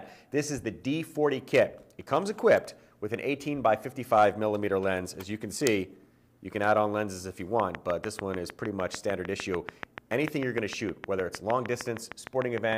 This is the D40 kit. It comes equipped with an 18 by 55 millimeter lens. As you can see, you can add on lenses if you want, but this one is pretty much standard issue. Anything you're going to shoot, whether it's long distance, sporting event,